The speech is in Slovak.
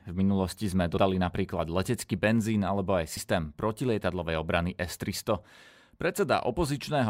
V minulosti sme dodali napríklad letecký benzín alebo aj systém protilietadlovej obrany S-300. Predseda opozičného